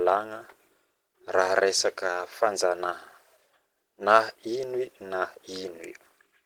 rah resaka fanjanahagna na ino io na ino io